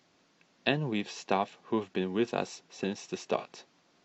and we've staff who've been with us since the start